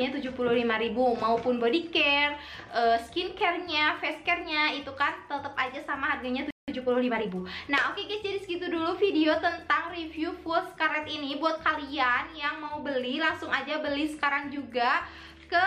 75.000 Maupun body care, uh, eh, skincare-nya, face care-nya itu kan tetap aja sama harganya 75.000 Nah, oke okay guys, jadi segitu dulu video tentang review full Scarlett ini Buat kalian yang mau beli, langsung aja beli sekarang juga ke